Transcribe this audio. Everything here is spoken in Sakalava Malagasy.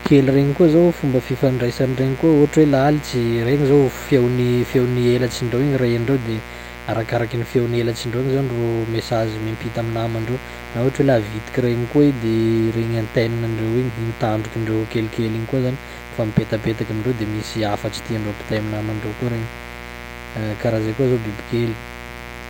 regny koa zao fomba fifandraisan'iregny koa ohatry hoe lalitsy regny zao feon'ny- feon'ny helatsindreo igny raha henondreo de arakaraky ny feon'ny helatsindreo igny zany rô message mempita amin'ny namandreo, na ohatry hoe la vitika regny koa i de regny antenne-ndreo igny, igny tandrokindreo kelikely igny koa zany fampipetapetaky amin-dreo de misy hafatsy tian'reo ampitay amy naman-dreo koa regny karaha zay koa zao bibikely.